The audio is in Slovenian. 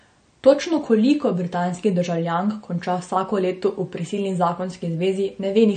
Točno koliko britanskih državljank konča vsako leto v prisilni zakonski zvezi, ne ve